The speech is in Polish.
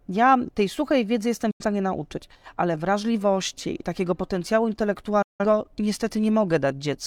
Ja tej suchej wiedzy jestem stanie nauczyć, ale wrażliwości, takiego potencjału intelektualnego niestety nie mogę dać dziecku.